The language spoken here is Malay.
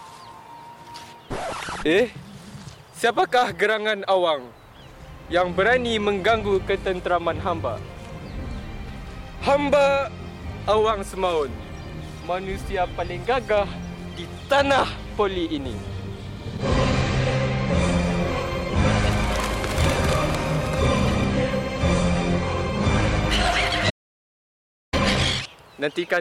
Eh, siapakah gerangan awang yang berani mengganggu ketenteraman hamba? Hamba awang semaun, manusia paling gagah di tanah poli ini. Nantikan